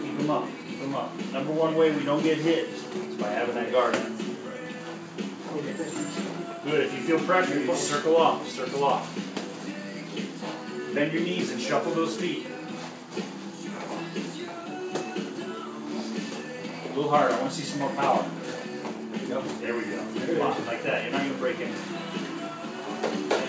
keep them up, keep them up. Number one way we don't get hit is by having that guard Good, if you feel pressure, you circle off, circle off. Bend your knees and shuffle those feet. A little harder, I want to see some more power. There we go. There we like that. You're not going to break it.